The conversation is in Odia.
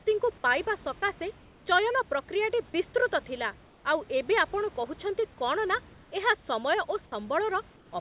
ବ୍ୟକ୍ତିଙ୍କୁ ପାଇବା ସକାଶେ ଚୟନ ପ୍ରକ୍ରିୟାଟି ବିସ୍ତୃତ ଥିଲା, ଆଉ ଏବେ ଆପଣ କହୁଛନ୍ତି କ'ଣ ନା ଏହା ସମୟ ଓ ସମ୍ବଳର